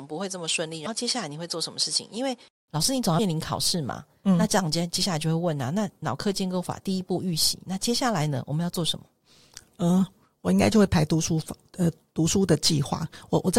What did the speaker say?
不会这么顺利。后接下来你会做什么事情？因为老师，你总要面临考试嘛？嗯，那这样接接下来就会问啊。那脑科建构法第一步预习，那接下来呢，我们要做什么？嗯，我应该就会排读书，呃，读书的计划。我我这